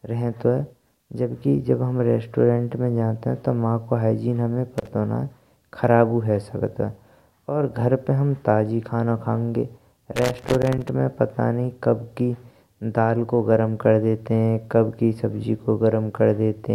रेहंतुये, चूंकि जब हम रेस्टोरेंट में जान्ते, तो माको हाइजीन हामें पतों नाईये खराबु हैं सक्तुये और घर पे तो ताजी खाणो खांगे। रेस्टोरेंट में पता नहीं कब की दाल को गर्म कर देते हैं कब की सब्जी को गर्म कर देते